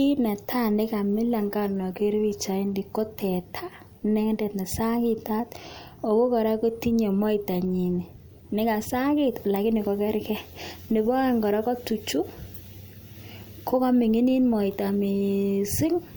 netai negamilan kanager pichaini ko teta inendet nesagitat ago kora kotinye moitanyi negasit lakini kokerge. nebaeng kotukchu kogamining moet miising.